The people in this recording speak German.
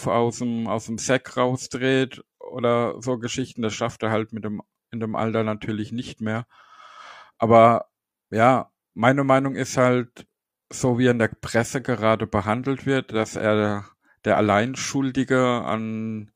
aus dem, aus dem Sack rausdreht oder so Geschichten. Das schafft er halt mit dem, in dem Alter natürlich nicht mehr. Aber ja, meine Meinung ist halt, so wie er in der Presse gerade behandelt wird, dass er der Alleinschuldige an